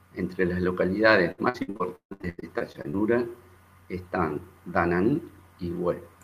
Entre las localidades más importantes de esta llanura están Da Nang y Hue.